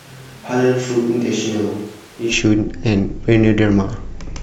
Halal Foods International Yishion and Bioderma